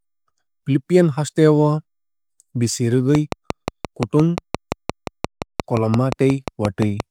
Philippine hasteo bisi rwgui kutung koloma tei watui